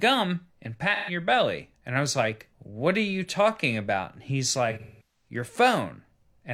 gum and patting your belly. And I was like, what are you talking about? And he's like, your phone.